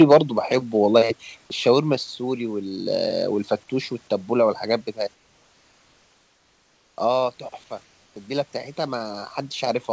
برضو بحبه والله الشاورما السوري وال... والفتوش والتبوله والحاجات بتاعتها اه تحفه التتبيله بتاعتها ما حدش عارفها